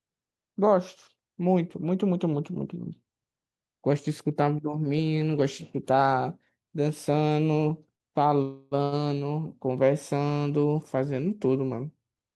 Gosto. Muito, muito, muito, muito, muito. muito. Gosto de escutar dormindo, gosto de escutar dançando, falando, conversando, fazendo tudo, mano.